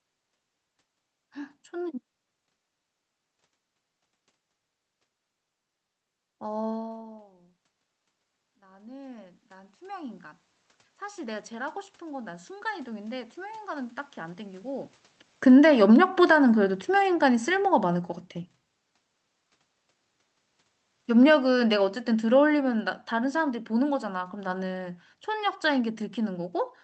촌, 어, 나는, 난 투명인간. 사실 내가 제일 하고 싶은 건 난 순간이동인데, 투명인간은 딱히 안 땡기고, 근데 염력보다는 그래도 투명인간이 쓸모가 많을 것 같아. 염력은 내가 어쨌든 들어올리면 나- 다른 사람들이 보는 거잖아. 그럼 나는 촌력자인 게 들키는 거고,